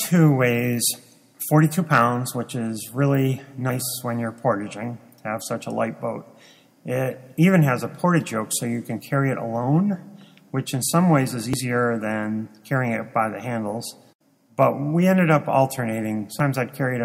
2 weighs 42 pounds, which is really nice when you're portaging to have such a light boat. It even has a portage yoke so you can carry it alone, which in some ways is easier than carrying it by the handles. But we ended up alternating. Sometimes I'd carry it